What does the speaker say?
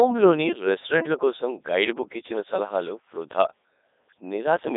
రోమ్లోని రెస్టారెంట్ల కోసం guide book ఇచ్చిన సలహాలు వృధా. నిరాశ